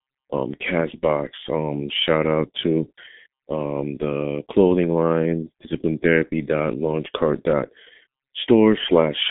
um, Castbox. Um, shout out to um, the clothing line, disciplinetherapy.launchcart.store slash